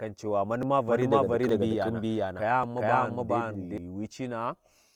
akan cewa mani ma vari daga ɗi kin mbiyana kiyani mabani dai ɗi yunwi cina’a,